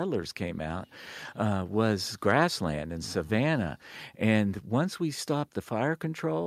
settlers came out uh, was grassland and mm-hmm. savanna and once we stop the fire control